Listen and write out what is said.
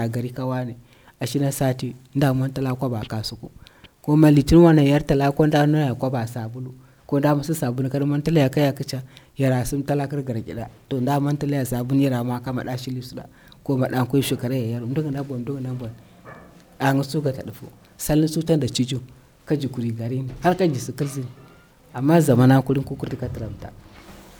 gari ka wane ashina sati da montala kwaba kasuku kuma litinwan yar kalakuwan nda nalayar kwaba kasuku ko nda masi sabulun kandi mwontalaya kaya kica yara simta lakur garkida to nda mwontalaya sabulun yara mwo ka mada shili suda ko mada nkwi mshikirayayau mdi yini bwan mdi yini bwan angi tsu gata dufu salni tsu tanda cucu kaji kuri garini harkajisi kilsi ama zamana kulin ki kurta ka tiramta